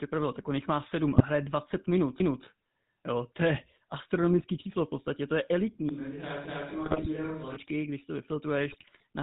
připravil, tak on jich má sedm a hraje 20 minut Jo, to je astronomický číslo v podstatě, to je elitní mezi hráčema, který hrajou z lavičky, když to vyfiltruješ na